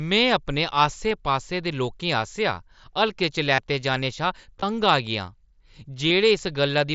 में अपने आस्सै-पास्सै दे लोकें आसेआ हल्के च लैते जाने शा तंग आई गेआं जेह्ड़े इस गल्ला दी